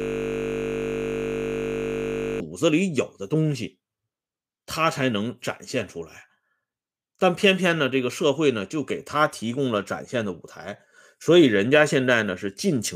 个骨子里有的东西，他才能展现出来。但偏偏呢，这个社会呢，就给他提供了展现的舞台。所以人家现在呢是尽情